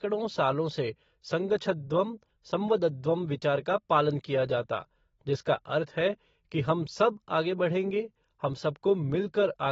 सालों से संगच्छध्वं, संवदध्वं विचार का पालन किया जाता, जिसका अर्थ है कि हम सब आगे बढ़ेंगे, हम सबको मिलकर